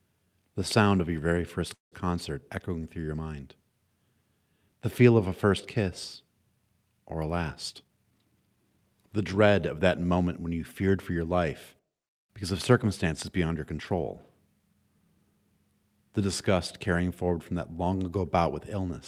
The sound of your very first concert echoing through your mind. The feel of a first kiss, or a last. The dread of that moment when you feared for your life because of circumstances beyond your control. The disgust carrying forward from that long ago bout with illness